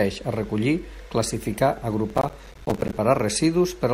a recollir, classificar, agrupar o preparar residus per